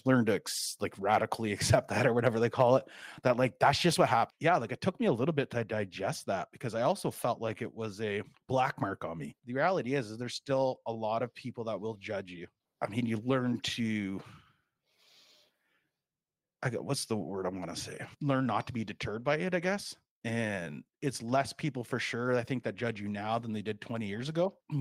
learn to ex- like radically accept that or whatever they call it. That like that's just what happened. Yeah, like it took me a little bit to digest that because I also felt like it was a black mark on me. The reality is, is there's still a lot of people that will judge you. I mean, you learn to. I got what's the word I'm gonna say? Learn not to be deterred by it, I guess and it's less people for sure i think that judge you now than they did 20 years ago